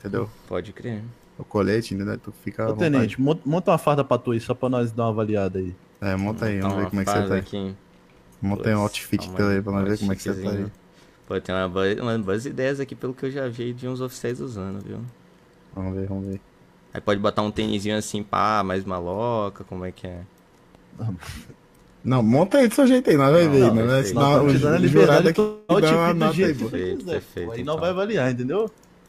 entendeu? Pode crer. O colete, entendeu? Tu fica. Ô, Tenente, monta uma farda pra tu aí, só pra nós dar uma avaliada aí. É, monta aí, vamos ver como é que você tá. Aqui. Monta aí um outfit teu aí pra nós ver como é que você tá aí. Pô, tem uma, umas boas ideias aqui pelo que eu já vi de uns oficiais usando, viu? Vamos ver, vamos ver. Aí pode botar um tênisinho assim, pá, mais maloca, como é que é? Não, monta aí do seu jeito aí, nós vamos ver. Não, né? não, tá nós vai aqui que dar tipo uma nota aí. Perfeito, perfeito. Aí não então. vai avaliar, entendeu?